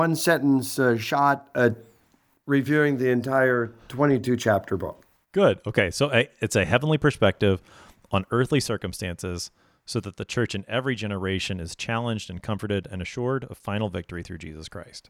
one sentence uh, shot at reviewing the entire 22 chapter book. Good. Okay, so I, it's a heavenly perspective on earthly circumstances so that the church in every generation is challenged and comforted and assured of final victory through Jesus Christ.